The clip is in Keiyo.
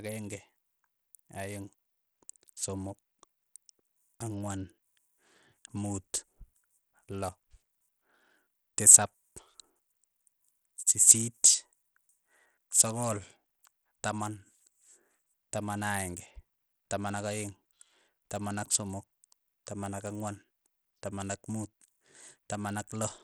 akeng'e, aeng', somok, ang'wan, muut, loo, tisap, sisiit, sogol, taman, taman aenge, taman ak' aeng, taman ak somok, taman ak ang'wan, taman ak muut, taman ak loo,